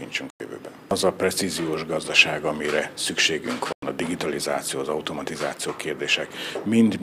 tekintsünk jövőben. Az a precíziós gazdaság, amire szükségünk van, a digitalizáció, az automatizáció kérdések, mind-mind